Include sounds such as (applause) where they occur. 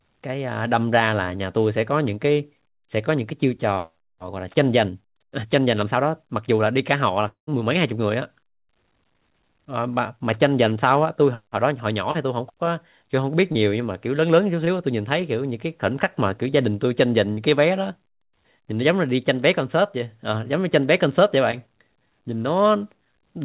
cái à, đâm ra là nhà tôi sẽ có những cái sẽ có những cái chiêu trò gọi là tranh giành (laughs) tranh giành làm sao đó mặc dù là đi cả họ là mười mấy hai chục người á Ờ, mà mà tranh giành sau á tôi hồi đó hồi nhỏ thì tôi không có tôi không có biết nhiều nhưng mà kiểu lớn lớn chút xíu á, tôi nhìn thấy kiểu những cái khoảnh khắc mà kiểu gia đình tôi tranh giành những cái vé đó nhìn nó giống là đi tranh vé concert vậy Ờ, giống như tranh vé concert vậy bạn nhìn nó đỉnh